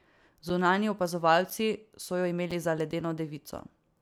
Zunanji opazovalci so jo imeli za ledeno devico.